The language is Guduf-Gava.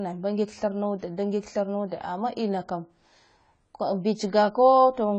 ba ngig da ngig tharna ude amma ina kam bich ga ko to